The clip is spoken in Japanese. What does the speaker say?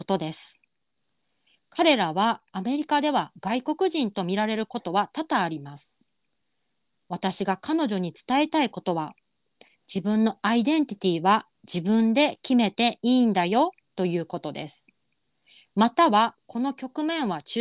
とです。彼らはアメリカでは外国人と見られることは多々あります。私が彼女に伝えたいことは自分のアイデンティティは自分で決めていいんだよということです。またはこの局面は中